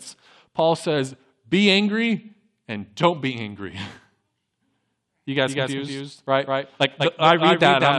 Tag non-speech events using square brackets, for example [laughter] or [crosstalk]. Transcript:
Paul says, be angry and don't be angry. [laughs] you guys confused, right? Like, the, I read that, and